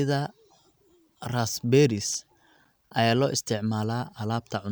sida raspberries ayaa loo isticmaalaa alaabta